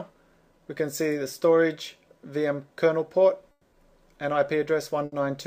we can see the storage VM kernel port and IP address